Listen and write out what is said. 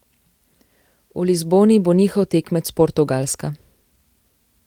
V Lizboni bo njihov tekmec Portugalska.